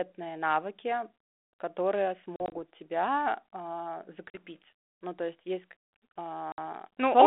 навыки, которые смогут тебя э, закрепить. Ну, то есть есть а, ну, soft